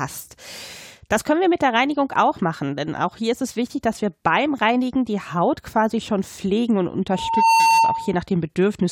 passt. Das können wir mit der Reinigung auch machen, denn auch hier ist es wichtig, dass wir beim Reinigen die Haut quasi schon pflegen und unterstützen, also auch hier nach den Bedürfnissen